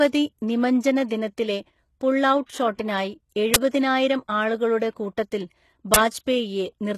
നിമജ്ജന ദിനത്തിലെ പുൾഔട്ട് ഷോട്ടിനായി, എഴുപതിനായിരം ആളുകളുടെ കൂട്ടത്തിൽ ബാജ്‌പേയിയെ നിര്‍ത്തി.